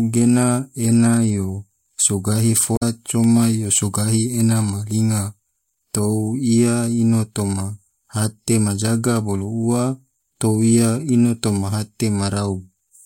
gena ena yo so gahi fola, coma yo sogahi ena ma linga tou ia toma hate ma jaga, bolo ua tou ia toma hate marau.